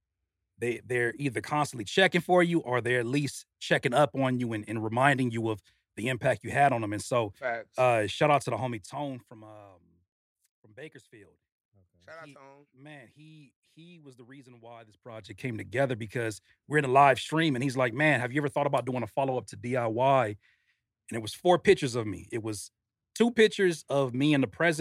they they're either constantly checking for you or they're at least checking up on you and, and reminding you of the impact you had on them. And so uh, shout out to the homie Tone from um, from Bakersfield. Okay. Shout out to Tone. Man, he he was the reason why this project came together because we're in a live stream and he's like, man, have you ever thought about doing a follow up to DIY? And it was four pictures of me. It was two pictures of me in the present